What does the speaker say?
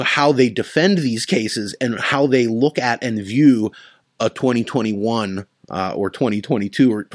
how they defend these cases and how they look at and view a 2021 uh, or 2022 or